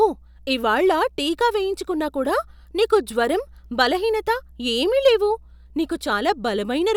ఇవాళ్ళ టీకా వేయించుకున్నా కూడా, నీకు జ్వరం, బలహీనత ఏమీ లేవు. నీకు చాలా బలమైన